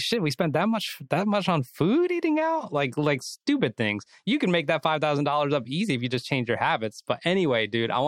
shit, we spent that much that much on food eating out? Like like stupid things. You can make that five thousand dollars up easy if you just change your habits. But anyway, dude, I want